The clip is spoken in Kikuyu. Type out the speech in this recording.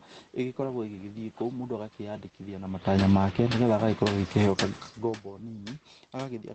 ĩgĩkoragwo ĩgĩgĩthiĩ kũu mũndũ akeyandĩkithia na matanya make nĩgetha agagĩkorwo akĩheyo ngombo nini, agagĩthiĩ